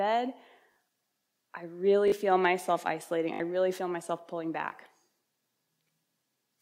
bed. I really feel myself isolating. I really feel myself pulling back.